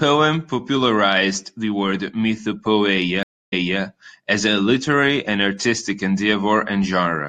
poem popularized the word "mythopoeia" as a literary and artistic endeavor and genre.